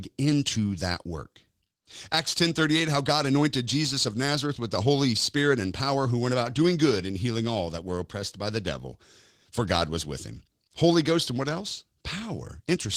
into that work. Acts 10:38 how God anointed Jesus of Nazareth with the Holy Spirit and power who went about doing good and healing all that were oppressed by the devil for God was with him. Holy Ghost and what else? Power. Interesting.